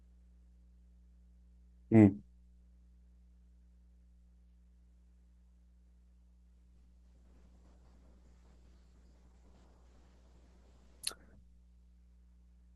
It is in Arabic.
امم.